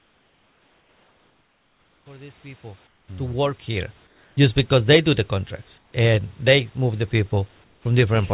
three hundred dollars an hour for these people hmm. to work here just because they do the contracts and they move the people from different